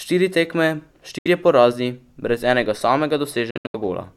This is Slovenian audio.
Štiri tekme, štirje porazi, brez enega samega doseženega gola.